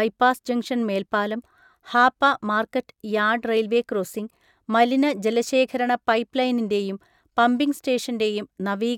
bypass junction മേൽപ്പാലം, Hapa market yard railway crossing, മലിനജലശേഖരണ pipe ലൈനിന്റെയും പമ്പിങ് സ്റ്റേഷന്റെയും